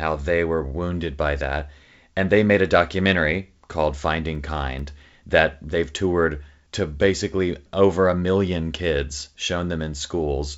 how they were wounded by that. And they made a documentary called Finding Kind that they've toured to basically over a million kids, shown them in schools.